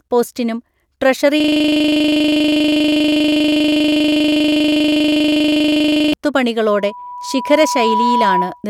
പോസ്റ്റിനും treasury കൊത്തുപണികളോടെ ശിഖര ശൈലിയിലാണ്